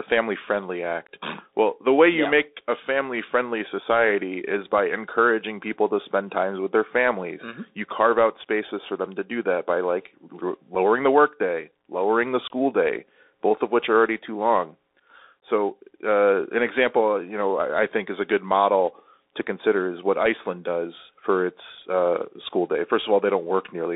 family friendly act. well, the way you yeah. make a family friendly society is by encouraging people to spend times with their families. Mm-hmm. You carve out spaces for them to do that by like r- lowering the workday, lowering the school day, both of which are already too long. So, uh, an example, you know, I, I think is a good model to consider is what Iceland does for its uh, school day. First of all, they don't work nearly